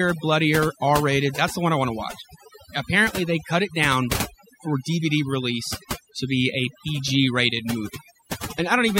bloodier, R rated. That's the one I want to watch apparently they cut it down for DVD release to be a PG rated movie. And I don't even